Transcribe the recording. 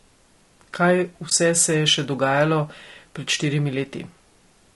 Kaj vse se je še dogajalo pred štirimi leti?